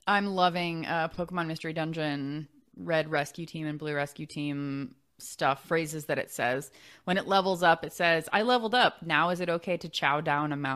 I'm loving uh, Pokemon Mystery Dungeon Red Rescue Team and Blue Rescue Team stuff, phrases that it says. When it levels up, it says, I leveled up. Now is it okay to chow down a